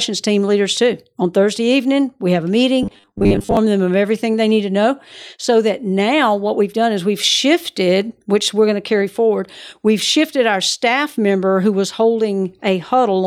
team leaders too. On Thursday evening, we have a meeting. We inform them of everything they need to know so that now what we've done is we've shifted, which we're going to carry forward. We've shifted our staff member who was holding a huddle